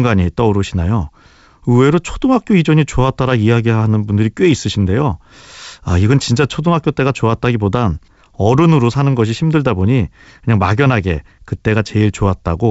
순간이 떠오르시나요? 의외로 초등학교 이전이 좋았다라 이야기하는 분들이 꽤 있으신데요. 아, 이건 진짜 초등학교 때가 좋았다기보단 어른으로 사는 것이 힘들다 보니 그냥 막연하게 그때가 제일 좋았다고